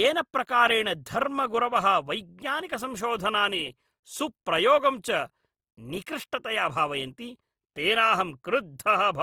येन प्रकारेण धर्मगुरवः वैज्ञानिकसंशोधनानि सुप्रयोगं च निकृष्टतया भावयन्ति तेनाहं क्रुद्धः